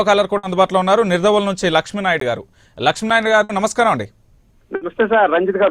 colour కూడా అందుబాటులో ఉన్నారు నిర్దవల్ నుంచి లక్ష్మీనాయుడు గారు లక్ష్మీనాయుడు గారు నమస్కారం అండి నమస్తే సార్ రంజిత్ గారు